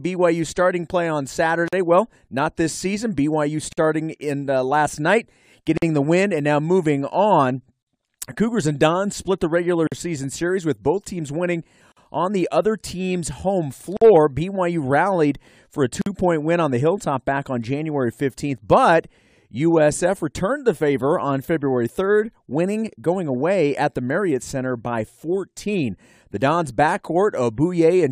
BYU starting play on Saturday. Well, not this season. BYU starting in uh, last night, getting the win, and now moving on. Cougars and Dons split the regular season series with both teams winning on the other team's home floor. BYU rallied for a two point win on the Hilltop back on January 15th, but USF returned the favor on February 3rd, winning going away at the Marriott Center by 14. The Dons' backcourt, Bouyea and